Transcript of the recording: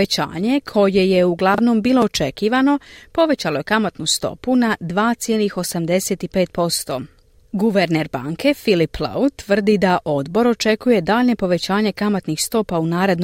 Povećanje, koje je uglavnom bilo očekivano, povećalo je kamatnu stopu na 2,85%, Guverner banke Philip Lau tvrdi da odbor očekuje daljnje povećanje kamatnih stopa u narednom